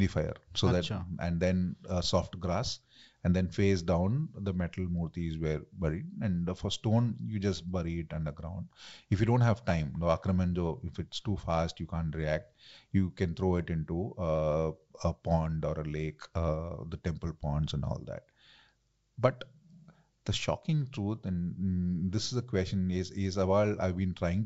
so that and then uh, soft grass and then face down the metal murtis were buried and for stone you just bury it underground if you don't have time the akramanjo if it's too fast you can't react you can throw it into uh, a pond or a lake uh, the temple ponds and all that but the shocking truth and mm, this is a question is is while i've been trying